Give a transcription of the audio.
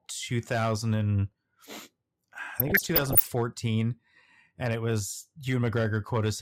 2000 and i think it was 2014 and it was Ewan McGregor quoted